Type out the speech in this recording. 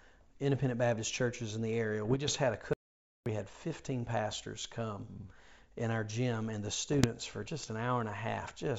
independent Baptist churches in the area. We just had a cookout we had 15 pastors come mm. in our gym, and the students for just an hour and a half just